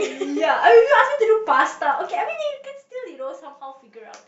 ya ya and I ask me to do pasta okay I can still you know somehow figure out